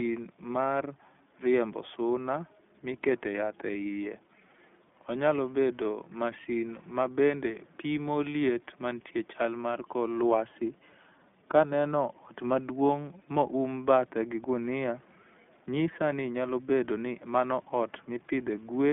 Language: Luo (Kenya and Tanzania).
mar riembo suna, mikete yath eiye, onyalo bedo masin mabende pimo liet mantie e chal mar kor luasi, ka aneno ot maduong' ma eoum bathe gi gunia nyisa ni mano ot mipidhe gwen